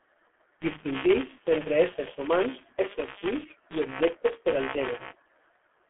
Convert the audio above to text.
Distingeix entre éssers humans, éssers vius i objectes per al gènere.